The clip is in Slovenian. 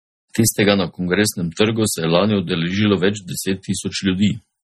Tistega na Kongresnem trgu se je lani udeležilo več deset tisoč ljudi.